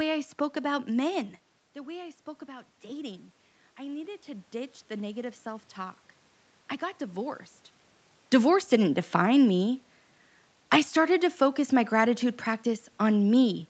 way I spoke about men, the way I spoke about dating. I needed to ditch the negative self talk. I got divorced. Divorce didn't define me. I started to focus my gratitude practice on me,